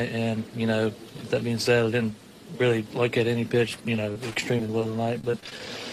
And, you know, that being said, I didn't really locate any pitch, you know, extremely well tonight. But